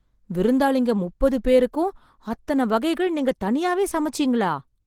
விருந்தாளிங்க முப்பது பேருக்கும் அத்தன வகைகள் நீங்க தனியாவே சமைச்சீங்களா...